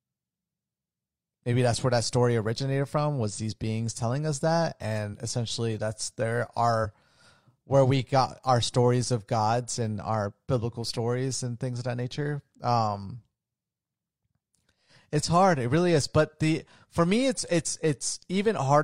maybe that's where that story originated from was these beings telling us that and essentially that's there are where we got our stories of gods and our biblical stories and things of that nature um it's hard it really is but the for me it's it's it's even harder